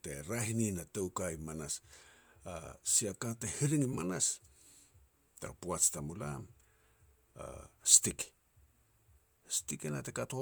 te raeh nin a tou ka i manas. A sia ka te hiring i manas tara poaj tamulam, a stik. Stik e nah te kat